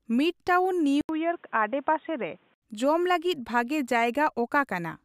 Midtown New York ᱟᱰᱮᱯᱟᱥᱮ ᱨᱮ ᱡᱚᱢ ᱞᱟᱹᱜᱤᱫ ᱵᱷᱟᱜᱮ ᱡᱟᱭᱜᱟ ᱚᱠᱟ ᱠᱟᱱᱟ ?